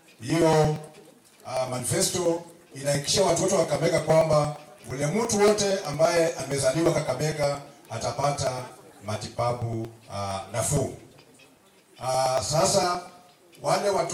Hiyo uh, manifesto inahakikisha watu wote wa Kakamega kwamba ule mtu wote ambaye amezaliwa Kakamega atapata matibabu ah, nafuu. Ah, sasa wale